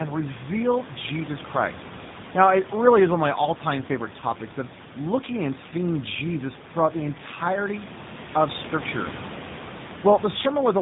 and reveal Jesus Christ. Now, it really is one of my all time favorite topics of looking and seeing Jesus throughout the entirety of Scripture. Well, the sermon was a